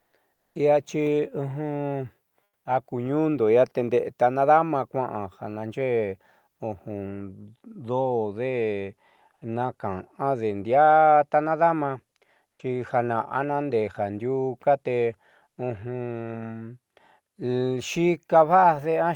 I'iaxi jaku ñuundo i'ia ten de'e tanadoma kua'a ja naanxe'e doode najka'ande nidaá tanadama xi jana'ama ndee jandiuu ka te xi'ika vaadee a